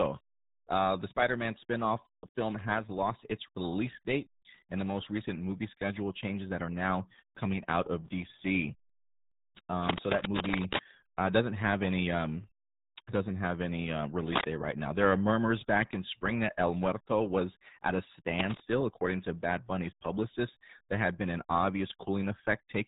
Uh, the Spider Man spin off film has lost its release date and the most recent movie schedule changes that are now coming out of DC. Um, so that movie uh, doesn't have any um, doesn't have any uh, release date right now. There are murmurs back in spring that El Muerto was at a standstill, according to Bad Bunny's publicist. There had been an obvious cooling effect taking